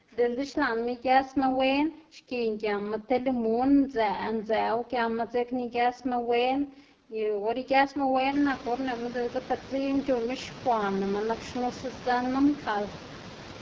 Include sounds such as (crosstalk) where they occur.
(noise) diꞌltse xlaꞌnma igësma wen xkiꞌn giama te limun ndzëꞌ ndzëꞌwu giama dzekna igësma wen y or igësma wen nak or nëꞌma diꞌltse be dziꞌn c̲h̲uꞌnnma xkwanama nap xnuse sdzënma mkaꞌl. (noise)